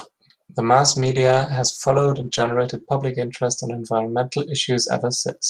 The mass media has followed and generated public interest on environmental issues ever since.